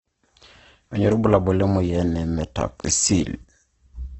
Kanyio ibulabul lemoyian e Metaphyseal drsplasia maxillary hyoplasia brachdactyly?